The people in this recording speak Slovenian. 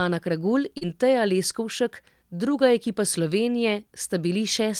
Ana Kragulj in Teja Leskovšek, druga ekipa Slovenije, sta bili šesti.